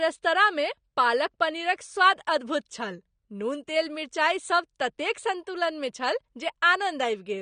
रेस्तराँमे पालक पनीरक स्वाद अद्भुत छल, नून तेल मिरचाइ सब ततेक सन्तुलनमे छल जे आनन्द आबि